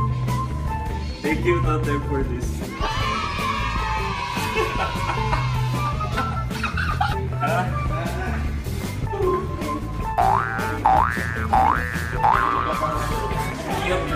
Thank you, out for this.